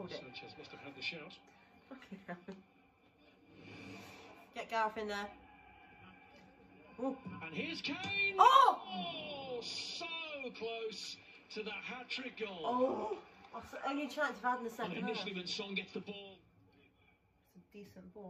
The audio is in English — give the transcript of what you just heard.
called it. Sanchez must have had the shout. Fucking hell. Get Gareth in there. And here's Kane. Oh! oh! So close to that hat trick goal. Oh, that's the only chance of have had in the second and initially half. when Song gets the ball. It's a decent ball.